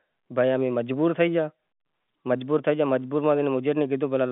ماں پھوڑے وری بیزا گوٹھ میں، بیزا گوٹھ میں تھے وڑے تیزا گوٹھ میں رنگ بنگ ہنڑی وری